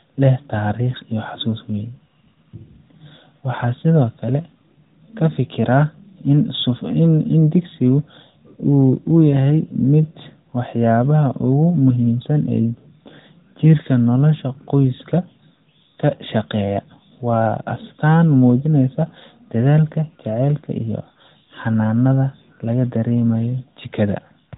leh taariikh iyo xusuus weyn. Waxaan sidoo kale ka fikiraa in sufuurtu ay ka mid tahay waxyaabaha ugu muhiimsan ee jirka nolosha qoyska ka shaqeeya waana astaan muujinaysa dadaalka, jacaylka iyo xannaanada laga dareemo jikada."